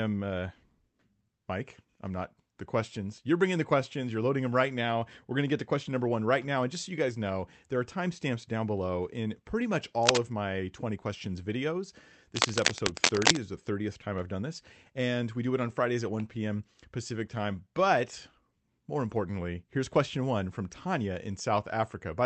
am uh, Mike. I'm not the questions. You're bringing the questions. You're loading them right now. We're going to get to question number one right now. And just so you guys know, there are timestamps down below in pretty much all of my 20 questions videos. This is episode 30. This is the 30th time I've done this. And we do it on Fridays at 1 p.m. Pacific time. But more importantly, here's question one from Tanya in South Africa. By